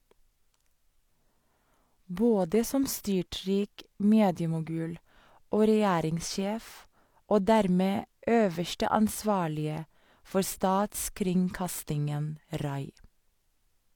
Både som styrtrik mediemogul og regjeringssjef, og dermed øverste ansvarlige for statskringkastingen RAI.